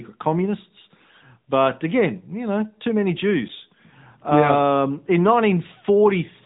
communists. But again, you know, too many Jews. Yeah. Um, in 1943,